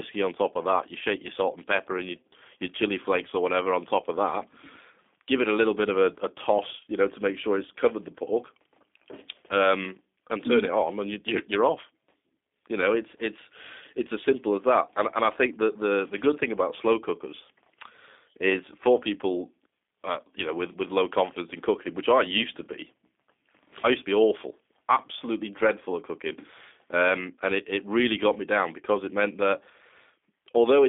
whiskey on top of that, you shake your salt and pepper and your your chili flakes or whatever on top of that. Give it a little bit of a, a toss, you know, to make sure it's covered the pork. Um, and turn mm. it on, and you, you're off. You know, it's it's it's as simple as that. And and I think that the the good thing about slow cookers is for people, uh, you know, with with low confidence in cooking, which I used to be. I used to be awful, absolutely dreadful at cooking, um, and it, it really got me down because it meant that although